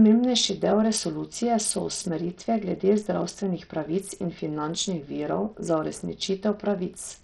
Najpomembnejši del resolucije so usmeritve glede zdravstvenih pravic in finančnih virov za uresničitev pravic.